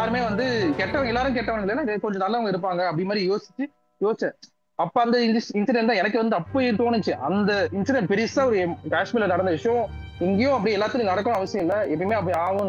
யாருமே வந்து கெட்டவங்க எல்லாரும் கெட்டவங்க இல்லைன்னா கொஞ்சம் நல்லவங்க இருப்பாங்க அப்படி மாதிரி யோசிச்சு யோசிச்சேன் அப்ப அந்த இன்சிடென்ட் தான் எனக்கு வந்து அப்போ தோணுச்சு அந்த இன்சிடென்ட் பெருசா ஒரு காஷ்மீர்ல நடந்த விஷயம் இங்கேயும் அப்படி எல்லாத்துலயும் நடக்கணும் அவசியம் இல்லை எப்பயுமே அப்படி ஆகும்னு